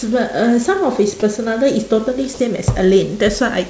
but uh some of his personali~ is totally same as alyn that's why I